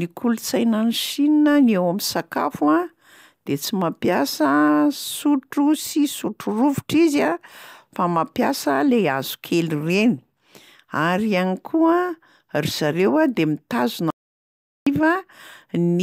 kolontsaina any Chine ny eo am'sakafo a de tsy mampiasa sotro sy sotro rovitra izy a, fa mampiasa le hazokely reny. Ary ihany koa ry zareo a de mitazona mandrakariva ny